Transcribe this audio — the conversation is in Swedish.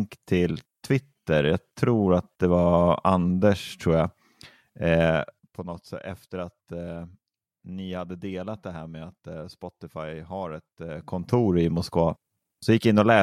till Twitter. Jag tror att det var Anders tror jag Eh, på något sätt efter att eh, ni hade delat det här med att eh, Spotify har ett eh, kontor i Moskva. Så gick jag in och